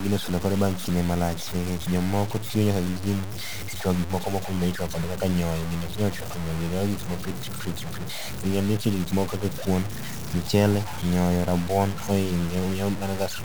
gini oselokore bang' kinde malach nikech jomoko tiyo nyaka gi gini e chuako gik moko ma ok onego bed ni ichuako kode kaka nyoyo ,gini ok nyal chuako nyoyo ,gini dwaro tedo gik moko kaka kuon, mchele .Nyoyo rabuon ohinge omiyo mano gas